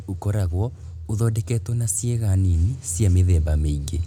ũkoragwo ũthondeketwo na ciĩga nini cia mĩthemba mĩingĩ